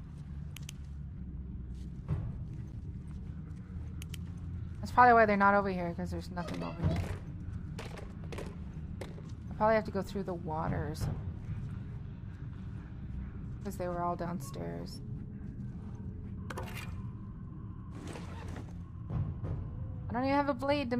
That's probably why they're not over here, because there's nothing over here. I probably have to go through the waters Because they were all downstairs. don't even have a blade to